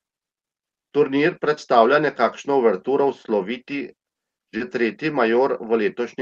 Turnir predstavlja nekakšno uverturo v sloviti, že tretji major v letošnji